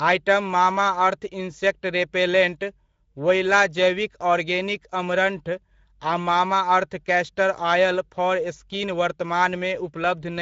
item Mamaearth insect repellent , Voila जैविऑर्गेनिक amaranth आ Mamaearth castor oil for skin वर्तमानमे उपलब्ध